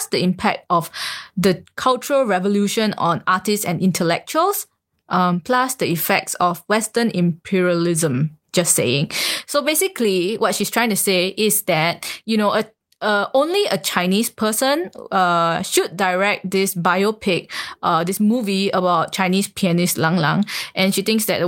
the impact of the Cultural Revolution on artists and intellectuals, um, plus the effects of Western imperialism just saying. So basically, what she's trying to say is that, you know, a uh, only a Chinese person uh, should direct this biopic, uh, this movie about Chinese pianist Lang Lang. And she thinks that the